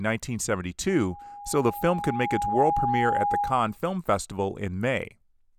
1972 so the film could make its world premiere at the Cannes Film Festival in May.